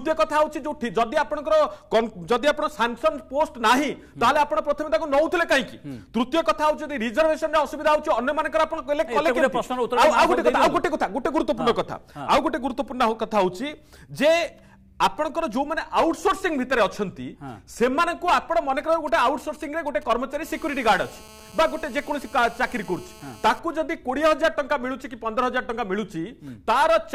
দ্বিতীয় কথা হচ্ছে যে যদি আপনার যদি আপনার সাংসন পোস্ট না তাহলে আপনার প্রথমে তাকে নৌলে কী তৃতীয় কথা হচ্ছে যদি রিজর্ভেশন অসুবিধা হচ্ছে অন্য মানুষ আপনার গোটে কথা গোটে গুরুত্বপূর্ণ কথা আউ গোটে গুরুত্বপূর্ণ কথা হচ্ছে যে ଆପଣଙ୍କର ଯେଉଁମାନେ ଆଉଟସୋର୍ସିଂ ଭିତରେ ଅଛନ୍ତି ସେମାନଙ୍କୁ ଆପଣ ମନେକର ଗୋଟେ ଆଉଟସୋର୍ସିଂରେ ଗୋଟେ କର୍ମଚାରୀ ସିକ୍ୟୁରିଟି ଗାର୍ଡ ଅଛି ବା ଗୋଟେ ଯେକୌଣସି ଚାକିରି କରୁଛି ତାକୁ ଯଦି କୋଡ଼ିଏ ହଜାର ଟଙ୍କା ମିଳୁଛି କି ପନ୍ଦର ହଜାର ଟଙ୍କା ମିଳୁଛି ତାର